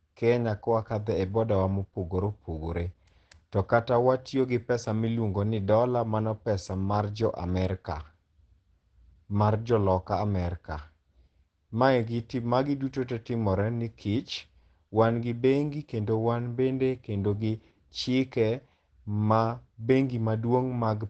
Kenya kwakadho e boda wa mopogore opogore. To kata watiyo gi pesa miluongo ni dola, mano pesa mar jo Amerka, mar jo loka Amerka. Maegi magi duto te timore nikech, wan gi bengi kendo wan bende kendo gi chike ma bengi maduong' mag